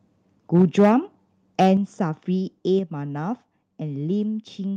Gu Juan M Saffri A Manaf and Lim Chin